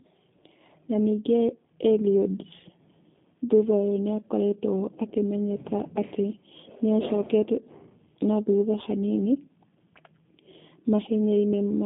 na ningĩ Eliud thutha ũyũ nĩ akoretwo akĩmenyeka atĩ nĩacokete na thutha hanini mahenya-inĩ